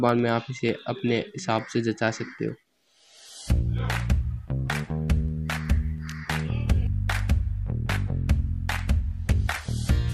बाद में आप इसे अपने हिसाब से जचा सकते हो